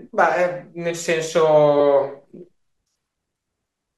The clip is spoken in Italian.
beh, nel senso,